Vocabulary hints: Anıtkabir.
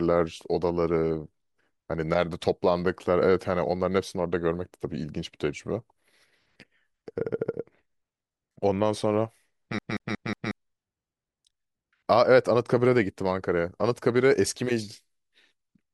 yerler, odaları, hani nerede toplandıkları. Evet hani onların hepsini orada görmek de tabii ilginç bir tecrübe. Ondan sonra Hı. Aa, evet Anıtkabir'e de gittim Ankara'ya. Anıtkabir'e eski meclis